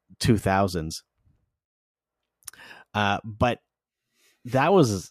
2000s. Uh, but that was